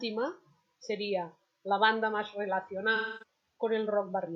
última sería la banda más relacionada con el rock barrial.